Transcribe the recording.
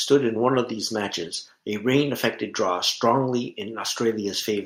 stood in one of these matches, a rain-affected draw strongly in Australia's favour.